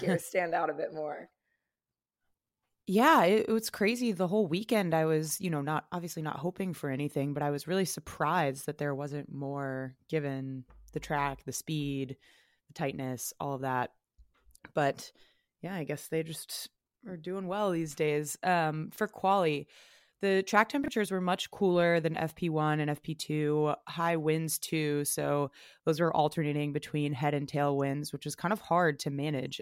here stand out a bit more. Yeah, it, it, was crazy. The whole weekend, I was, you know, not obviously not hoping for anything, but I was really surprised that there wasn't more given the track, the speed, the tightness, all of that. But yeah, I guess they just are doing well these days. Um, for Quali, the track temperatures were much cooler than FP1 and FP2, high winds too. So those were alternating between head and tail winds, which is kind of hard to manage